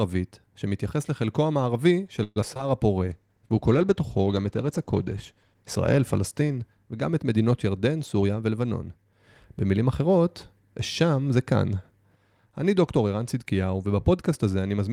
בערבית, שמתייחס לחלקו המערבי של הסהר הפורה, והוא כולל בתוכו גם את ארץ הקודש, ישראל, פלסטין, וגם את מדינות ירדן, סוריה ולבנון. במילים אחרות, שם זה כאן. אני דוקטור ערן צדקיהו, ובפודקאסט הזה אני מזמין